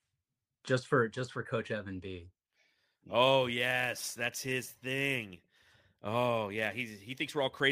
just for just for Coach Evan B. Oh yes, that's his thing. Oh yeah, he's he thinks we're all crazy